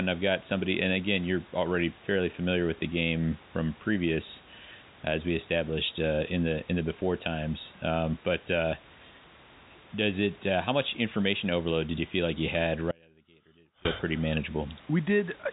I've got somebody, and again, you're already fairly familiar with the game from previous, as we established uh, in the in the before times, um, but uh, does it uh, how much information overload did you feel like you had right feel pretty manageable we did uh,